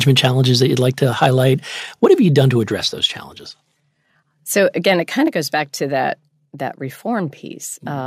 challenges that you'd like to highlight what have you done to address those challenges so again it kind of goes back to that that reform piece mm-hmm. uh,